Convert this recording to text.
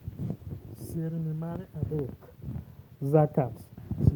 Sirni mar adek: Zakat